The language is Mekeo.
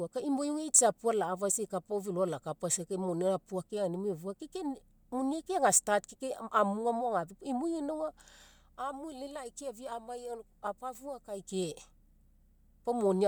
kai imoi e'i tsiapu alafaisa e'i kapao felo alakapaisa moni gaina apuake agemo ke muniai ke aga start amuga mo ageafia puo imoi gaina amu elelai keafia mai apafua kai ke, pau moni